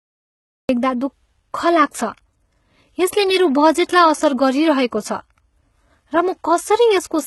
देख्दा दुःख लाग्छ । यसले मेरो बजेटलाई असर गरिरहेको छ, र म कसरी यसको